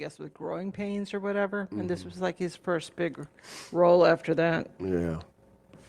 guess, with Growing Pains or whatever, mm-hmm. and this mm-hmm. was like his first big role after that. Yeah,